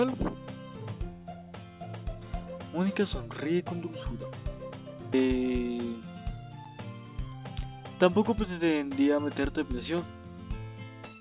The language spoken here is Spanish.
Mónica sonríe con dulzura. Este, tampoco pretendía meterte en presión.